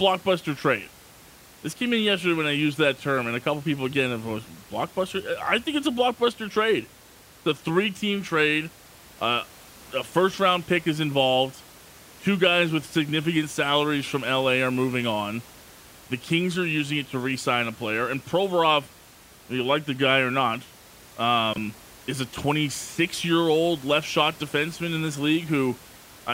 blockbuster trade. This came in yesterday when I used that term, and a couple people again have was blockbuster. I think it's a blockbuster trade. It's a three team trade. Uh, a first round pick is involved. Two guys with significant salaries from LA are moving on. The Kings are using it to re sign a player, and Provorov, you like the guy or not, um, is a 26 year old left shot defenseman in this league who I,